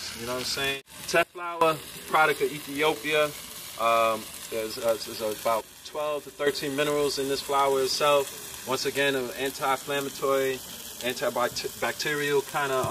You know what I'm saying? Teff flour, product of Ethiopia. Um, there's, uh, there's, about 12 to 13 minerals in this flour itself. Once again, an anti-inflammatory, antibacterial kind of